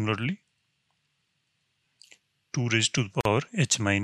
Similarly, 2 raised to the power h minus